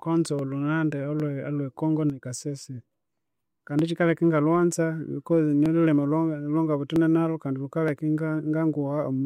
olhukonzo olhunandi olwe olwecongo nekasese. Kandi ekyikaleka ingalwanza because nilhulhimi olwanga olwangabuthene nalhu kandi lhukaleka nga- nganguha